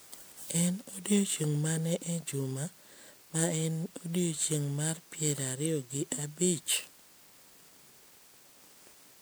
En odiechieng’ mane e juma ma en odiechieng’ mar piero ariyo gi abich?